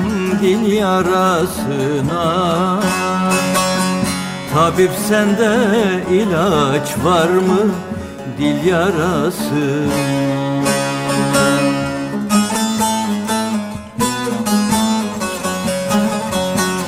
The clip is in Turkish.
dil yarasına Tabip sende ilaç var mı dil yarasına